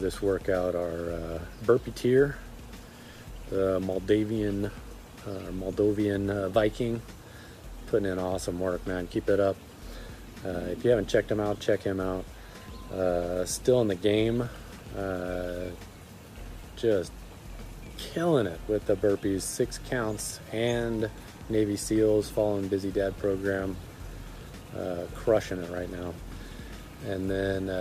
this workout are uh, Burpeeteer, the Moldavian, uh, uh Viking, putting in awesome work, man. Keep it up. Uh, if you haven't checked him out, check him out. Uh, still in the game. Uh, just killing it with the burpees, six counts, and Navy SEALs, following Busy Dad program. Uh, crushing it right now. And then,